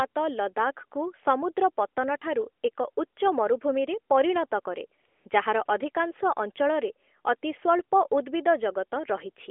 ଲଦାଖକୁ ସମୁଦ୍ର ପତ୍ତନଠାରୁ ଏକ ଉଚ୍ଚ ମରୁଭୂମିରେ ପରିଣତ କରେ, ଯାହାର ଅଧିକାଂଶ ଅଞ୍ଚଳରେ ଅତି ସ୍ୱଳ୍ପ ଉଦ୍ଭିଦଜଗତ ରହିଛି